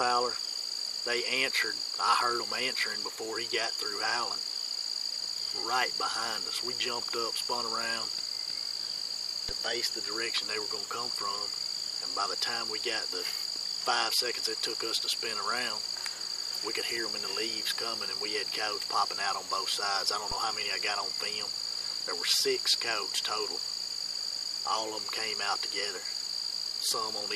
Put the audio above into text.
howler. They answered. I heard them answering before he got through howling. Right behind us. We jumped up, spun around to face the direction they were going to come from. And by the time we got the five seconds it took us to spin around, we could hear them in the leaves coming, and we had coats popping out on both sides. I don't know how many I got on film. There were six coats total. All of them came out together, some on